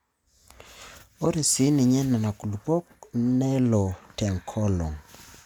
Ore sii nejiy Nena kulupuok neloy te nkolong.